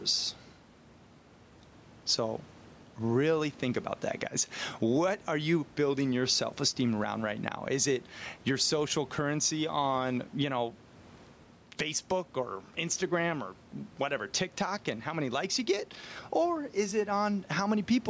So, really think about that, guys. What are you building your self esteem around right now? Is it your social currency on, you know, Facebook or Instagram or whatever, TikTok, and how many likes you get? Or is it on how many people